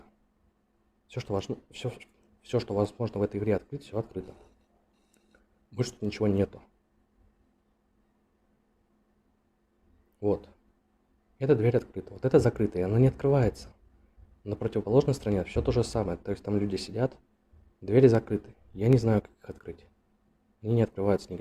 Все, что важно, все, все, что возможно в этой игре открыть, все открыто. Больше тут ничего нету. Вот. Эта дверь открыта, вот эта закрыта, и она не открывается. На противоположной стороне все то же самое. То есть там люди сидят, двери закрыты. Я не знаю, как их открыть. Они не открываются